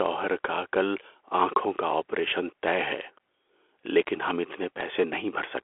شوہر کا کل آنکھوں کا آپریشن طے ہے لیکن ہم اتنے پیسے نہیں بھر